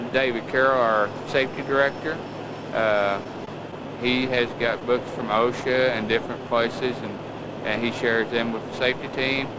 David Carroll, our safety director. Uh, he has got books from OSHA and different places, and, and he shares them with the safety team,